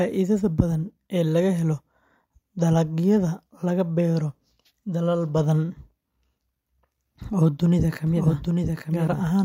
faa’iidada badan ee laga helo dalagyada laga beero dalal badan oo dunida ka mid ah, gaar ahaan